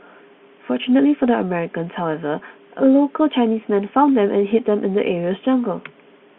fortunately for the Americans however a local Chinese man found them and hid them in the area's jungle